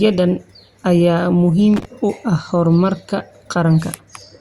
ayaa muhiim u ah horumarka qaranka.